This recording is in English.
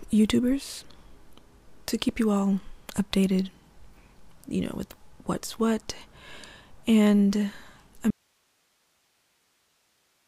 YouTubers to keep you all updated, you know, with what's what. And I'm